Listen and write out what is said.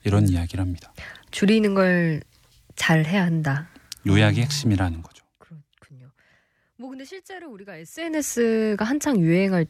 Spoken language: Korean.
이런 이야기를 합니다. 줄이는 걸 잘해야 한다. 요약이 음. 핵심이라는 거죠. 그렇군요. 뭐 근데 실제로 우리가 SNS가 한창 유행할